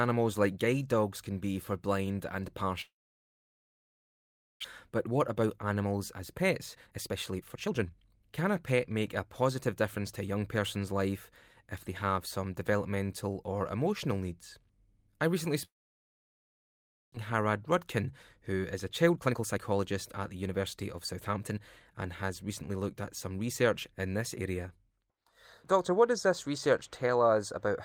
animals like guide dogs can be for blind and partially but what about animals as pets, especially for children? Can a pet make a positive difference to a young person's life if they have some developmental or emotional needs? I recently Angharad Rudkin, who is a child clinical psychologist at the University of Southampton and has recently looked at some research in this area. Doctor, what does this research tell us about